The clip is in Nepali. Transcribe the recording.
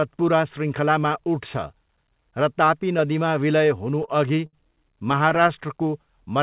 सतपुरा शृङ्खलामा उठ्छ र तापी नदीमा विलय हुनुअघि महाराष्ट्रको